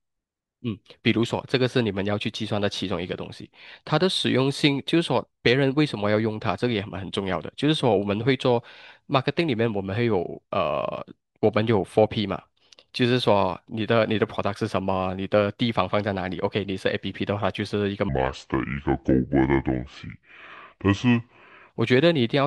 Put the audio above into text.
嗯，比如说，这个是你们要去计算的其中一个东西，它的使用性，就是说别人为什么要用它，这个也蛮很重要的。就是说，我们会做 marketing 里面，我们会有呃，我们有 four p 嘛，就是说你的你的 product 是什么，你的地方放在哪里。OK，你是 APP 的话，就是一个 mass 的一个 global 的东西。但是我觉得你一定要